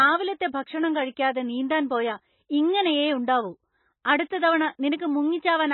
രാവിലത്തെ ഭക്ഷണം കഴിയ്ക്കാതെ നീന്താൻ പോയാ ഇങ്ങനെയേ ഉണ്ടാവൂ. അടുത്ത തവണ നിനക്കു മുങ്ങിച്ചാവാൻ